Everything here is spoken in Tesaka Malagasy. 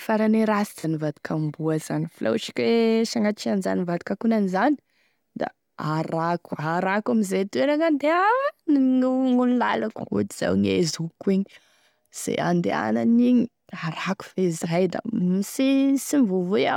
farane rasyzany mivadiky amboa zany, fa la ohatry ka hoe sagnatria an'i zany mivadiky akonanizany zany da arahako arahako amiizay toeragny handehanany agny gn'olo lalako, ohatry zao gne zokiko igny, ze handehanan'igny arako feizay da sy sy mivovoha iaho